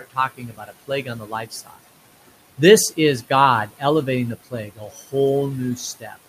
talking about a plague on the livestock, this is God elevating the plague a whole new step.